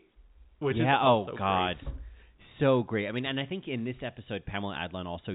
which yeah, oh god, great. so great. I mean, and I think in this episode, Pamela Adlon also